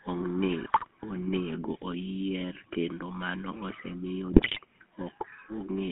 onego oyier, kendo mano osemiyo ji ok ong'eyo